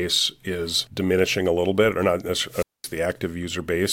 base is diminishing a little bit, or not, at the active user base,